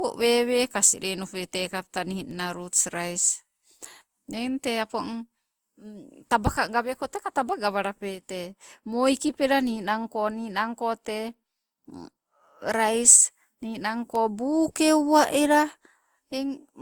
wewekas lepupe tekapata enang ruts rais. Eng tee opong taba ikipela ninangko rais buu ke uwa ella eng